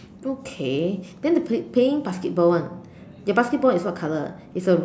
okay then the play playing basketball one your basketball is what color is a